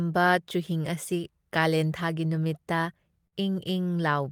ꯁꯨꯝꯕ ꯆꯨꯍꯤꯡ ꯑꯁꯤ ꯀꯥꯂꯦꯟꯊꯥꯒꯤ ꯅꯨꯃꯤꯠꯇ ꯏꯪꯏꯪ ꯂꯥꯎꯕ